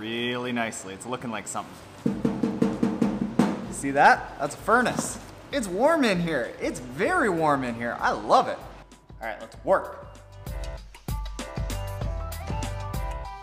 really nicely. It's looking like something. see that? That's a furnace. It's warm in here. It's very warm in here. I love it. All right, let's work.